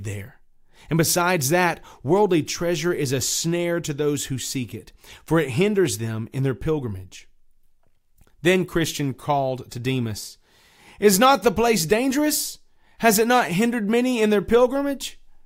there. And besides that, worldly treasure is a snare to those who seek it, for it hinders them in their pilgrimage. Then Christian called to Demas, Is not the place dangerous? Has it not hindered many in their pilgrimage?